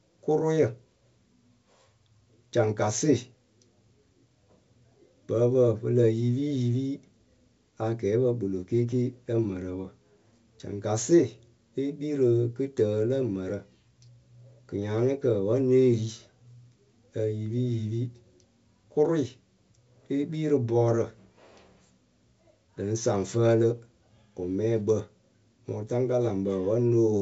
kʊrʊyǝ, caŋkasɩ, ŋpɨ ǝpǝ pɨ lǝ yiipiyiipi rɨ akɛɛpǝ kpɨlo kɩɩkɩ lǝ mǝrǝ wǝ. Caŋkasɩɩ lée kpii rɨ kɨtǝǝ lǝ mǝrǝ, kɨnyaanɨkǝ wǝ́ ŋ née ri. lǝ yiipiyiipi. Kʊrʊɩ lée kpii rɨ bɔɔrǝ Lɨŋ saŋ ŋ fǝǝlɨ, wʊmɛɛkpǝ mɨ wʊtaŋkalaŋkpǝ wǝ́ ŋ nóo wo.